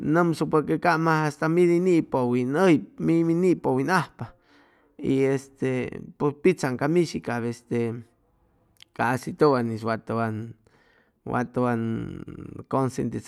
nʉsucpa que cap mas hasta midi ni pʉwinajpa y este pʉj pitzaŋ ca mishi cap este casi tʉwan'is wa tʉwan wa tʉwan consentichʉcʉ